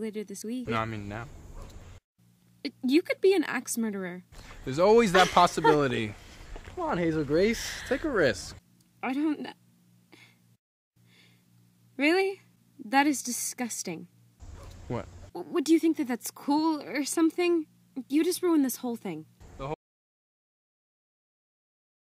later this week. No, I mean now. You could be an axe murderer. There's always that possibility. Come on, Hazel Grace, take a risk. I don't. Really? That is disgusting. What? What do you think that that's cool or something? You just ruined this whole thing. The whole man.